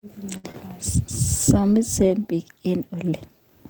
Samisen peek eng' oli